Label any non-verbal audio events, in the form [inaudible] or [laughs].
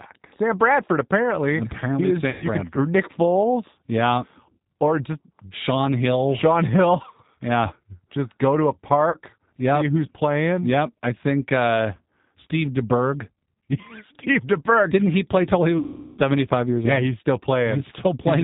Sam Bradford, apparently. Apparently, Sam Bradford. Could, or Nick Foles. Yeah. Or just Shaun Hill. Sean Hill. [laughs] Yeah. just go to a park, yep. see who's playing. Yep. I think uh, Steve DeBerg. [laughs] Steve DeBerg. Didn't he play till he was 75 years yeah, old? Yeah, he's still playing. He's still playing